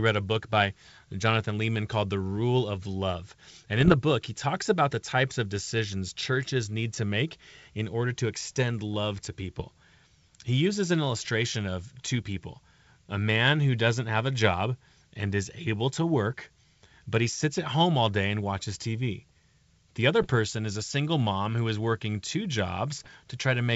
read a book by Jonathan Leeman called The Rule of Love. And in the book, he talks about the types of decisions churches need to make in order to extend love to people. He uses an illustration of two people a man who doesn't have a job and is able to work, but he sits at home all day and watches TV. The other person is a single mom who is working two jobs to try to make